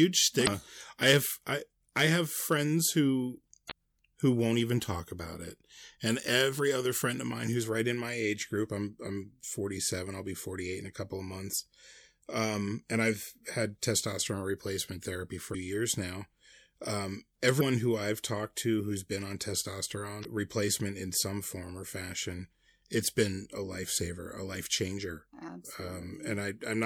huge stigma. Wow. I have, I, I have friends who who won't even talk about it. And every other friend of mine who's right in my age group, I'm I'm 47, I'll be 48 in a couple of months. Um, and I've had testosterone replacement therapy for years now. Um, everyone who I've talked to who's been on testosterone replacement in some form or fashion, it's been a lifesaver, a life changer. Um, and I, I'm